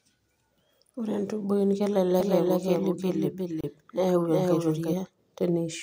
Ore intubuin kelelek eeku kelibilib neyau enkituria teneishiu.